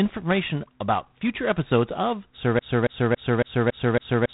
information about future episodes of Surveyor to